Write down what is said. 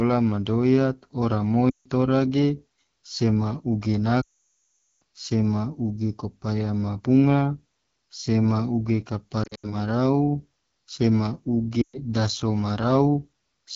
fola madoya ora moi tora ge sema uge naka, sema uge kapaya ma bunga, sema uge kapaya marau, sema uge daso marau,